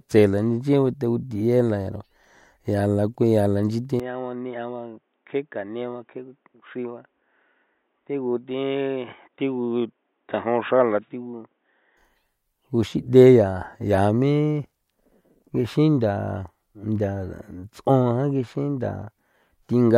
katse la nchigu thegu thiela ero yala ku yala nchi thiau niaua ke ka neba ke uxiba thigu thigu tsajon xrala thigu gu xinthe ya ya ya mi mixin ntha ntha ts'oan gixin ntha thinga